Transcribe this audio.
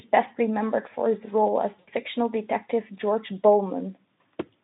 best remembered for his role as the fictional detective George Bulman.